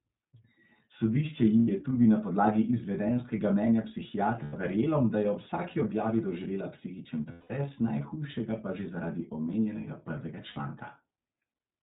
Sodišče ji je tudi na podlagi izvedenskega mnenja psihiatra verjelo, da je ob vsaki objavi doživela psihičen pretres, najhujšega pa že zaradi omenjenega prvega članka.